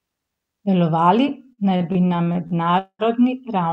Delovali naj bi na mednarodni